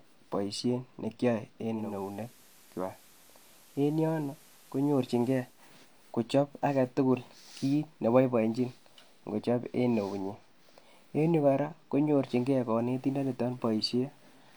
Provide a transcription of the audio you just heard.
boisiet nekiae eng eunekwak en yon konyorchinkei kochob agetugul kiit ne boibojin kochob eng eut nyi eng yu kora konyorchin kei kanetindonitok boisiet